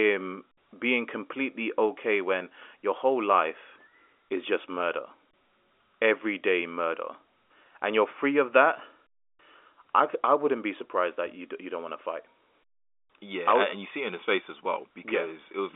him being completely okay when your whole life is just murder, everyday murder, and you're free of that, I, I wouldn't be surprised that you you don't want to fight. Yeah, and you see it in his face as well because yeah. it was